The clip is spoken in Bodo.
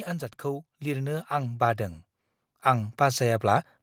आनजादखौ लिरनो आं बादों। आं पास जायाब्ला मा